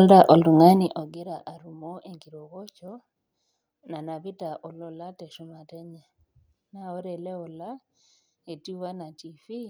oltung'ani ogira arumoo enkirokocho, naanapita olola te shumata enye, naa ore ele ola etiu anaa tiifi